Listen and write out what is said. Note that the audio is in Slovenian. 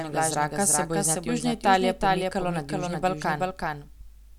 in vlažnega zraka se bo iznad južne Italije pomikalo nad južni Balkan.